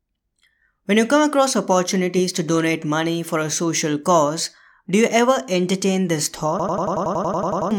When you come across opportunities to donate money for a social cause, do you ever entertain this thought?